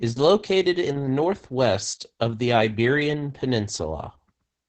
is located in the northwest of the Iberian Peninsula.